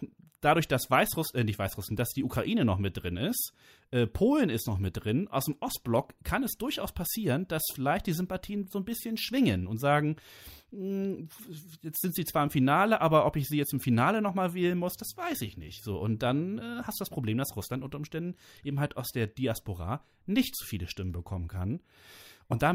dadurch, dass Weißrussland, äh, nicht Weißrussland, dass die Ukraine noch mit drin ist, äh, Polen ist noch mit drin. Aus dem Ostblock kann es durchaus passieren, dass vielleicht die Sympathien so ein bisschen schwingen und sagen, hm, jetzt sind sie zwar im Finale, aber ob ich sie jetzt im Finale nochmal wählen muss, das weiß ich nicht. So, und dann äh, hast du das Problem, dass Russland unter Umständen eben halt aus der Diaspora nicht so viele Stimmen bekommen kann. Und damit